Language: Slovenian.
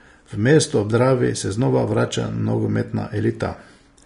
V mesto ob Dravi se znova vrača nogometna elita.